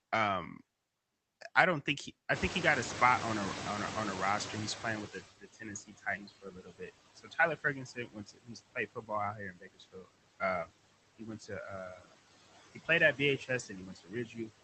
um, I don't think he. I think he got a spot on a on a on a roster. He's playing with the, the Tennessee Titans for a little bit. So Tyler Ferguson went to. He's played football out here in Bakersfield. Um, he went to. Uh, he played at BHS and he went to Ridgeview.